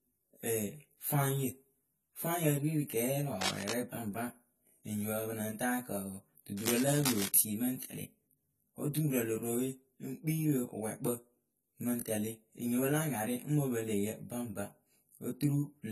ɛɛ fáŋyǝ. fáŋyǝ ri rǝ kɛɛ rɔɔrɔrɛ baŋba enyipǝ pɨ lɨŋ ta kǝǝwǝ duturǝ lǝǝ pɨlotui mɨŋ tɛlɩ wǝ dumurǝ lo ro we ŋ kpii rɨ wɨpʊɛɛkpǝ mɨŋ tɛlɩ enyipǝ la anyarɩ ŋ mɨ pɨlɨyɩ baŋba otura pɨla